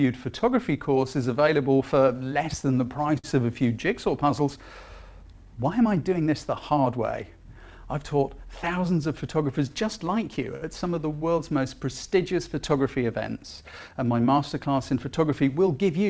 photography course is available for less than the price of a few jigsaw puzzles, why am I doing this the hard way? I've taught thousands of photographers just like you at some of the world's most prestigious photography events. And my masterclass in photography will give you